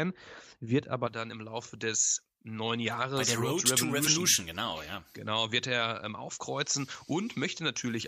wird aber dann im Laufe des neun Jahre. Bei der Road, Road Revolution. to Revolution, genau, ja. Genau, wird er ähm, aufkreuzen und möchte natürlich